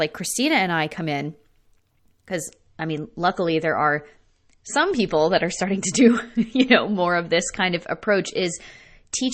like Christina and I come in. Because, I mean, luckily there are some people that are starting to do, you know, more of this kind of approach is teaching